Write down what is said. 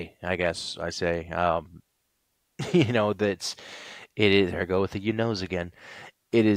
I guess I say. Um, you know, that's it is. There I go with the you knows again. It